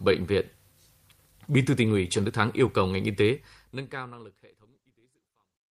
bệnh viện. Bí thư tỉnh ủy Trần Đức Thắng yêu cầu ngành y tế nâng cao năng lực hệ thống y tế dự phòng